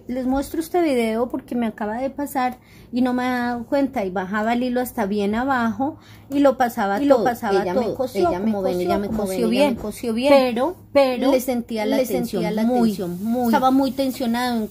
muestro este video porque me acaba de pasar y no me he dado cuenta y bajaba el hilo hasta bien abajo y lo pasaba todo. Ella me cosió, como ven, ella me cosió bien, pero le sentía la tensión muy, estaba muy tensionado,